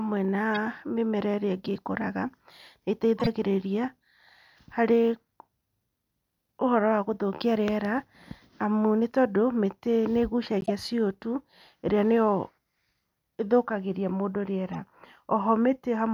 hamwe na mĩmera ĩrĩa ĩngĩ ĩkũraga, nĩ ĩteithagĩrĩria harĩ ũhoro wa gũthũkia rĩera, amu nĩ tondũ mĩtĩ nĩ ĩgucagia CO2 ĩrĩa nĩyo ĩthũkagĩria mũndũ rĩera. Oho mĩtĩ hamwe